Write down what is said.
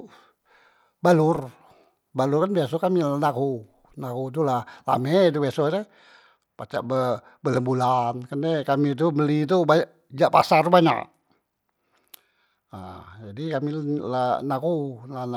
balor, balor kan biaso kami nelan naho, naho tu la lame tu biaso e tu, pacak be bulan bulan, kerne kami tu beli tu banya jak pasar banyak, nah jadi kami tu la naho, la